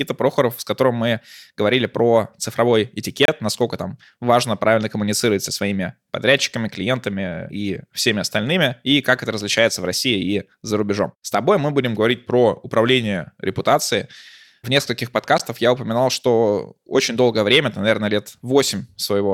Прохоров, с которым мы говорили про цифровой этикет, насколько там важно правильно коммуницировать со своими подрядчиками, клиентами и всеми остальными, и как это различается в России и за рубежом. С тобой мы будем говорить про управление репутацией, в нескольких подкастов я упоминал, что очень долгое время, это, наверное, лет 8 своего